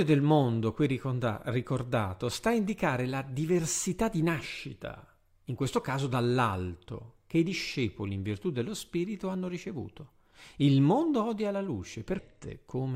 del mondo, qui ricordato, sta a indicare la diversità di nascita, in questo caso dall'alto, che i discepoli in virtù dello Spirito hanno ricevuto. Il mondo odia la luce, per riflette, come